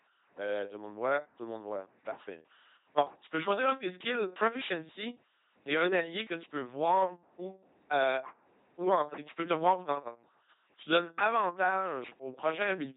Euh, tout le monde voit, tout le monde voit. Parfait. Bon, tu peux choisir un de tes skills, Proficiency, et un allié que tu peux voir ou... Euh, ou qui peut te voir ou t'entendre tu donnes avantage au prochain ability